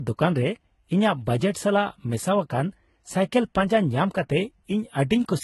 ᱫᱳᱠᱟᱱ ᱨᱮ ᱤᱧᱟᱹᱜ ᱵᱟᱡᱮᱴ ᱥᱟᱞᱟᱜ ᱢᱮᱥᱟᱣᱟᱠᱟᱱ ᱥᱟᱭᱠᱮᱞ ᱯᱟᱧᱡᱟ ᱧᱟᱢ ᱠᱟᱛᱮ ᱤᱧ ᱟᱹᱰᱤᱧ ᱠᱩᱥᱤ